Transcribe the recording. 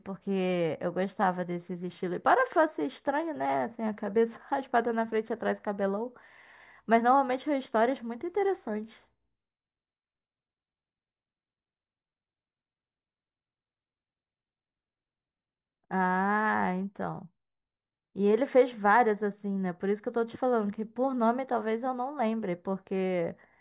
porque eu gostava desses estilos. E Para fazer estranho, né? Assim, a cabeça raspada na frente e atrás, cabelão. Mas normalmente são histórias muito interessantes. Ah, então. E ele fez várias assim, né? Por isso que eu tô te falando que por nome talvez eu não lembre, porque